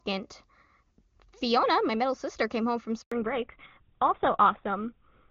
Second, Fiona, my middle sister, came home from spring break, also awesome.